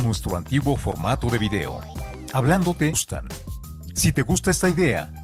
nuestro antiguo formato de video, hablándote gustan. Si te gusta esta idea,